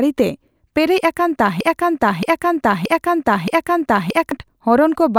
ᱜᱟᱲᱤ ᱛᱮ ᱯᱮᱨᱮᱡ ᱟᱠᱟᱱ ᱟᱠᱟᱱᱮ ᱛᱟᱦᱮᱱ᱾ ᱟᱸᱴ ᱦᱚᱨᱚᱱ ᱠᱚ